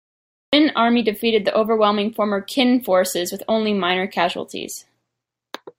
Jin army defeated the overwhelming Former Qin forces, with only minor casualties.